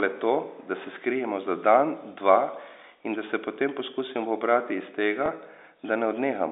le to, da se skrijemo za dan, dva, in da se potem poskusimo pobrati iz tega, da ne odnehamo.